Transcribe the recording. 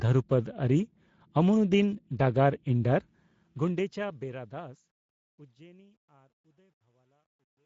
ᱫᱷᱚᱨᱩᱯᱚᱫ ᱟᱹᱨᱤ ᱟᱢᱤᱱᱩᱫᱫᱤ ᱰᱟᱜᱟᱨ ᱤᱱᱰᱟᱹᱨ, ᱜᱩᱱᱰᱮᱪᱟ ᱵᱮᱨᱟᱫᱟᱥ ᱤᱡᱡᱚᱭᱤᱱᱤ ᱟᱨ ᱩᱫᱚᱭ ᱵᱷᱟᱳᱭᱟᱞ ᱟᱜ ᱤᱡᱡᱚᱭᱤᱱᱤ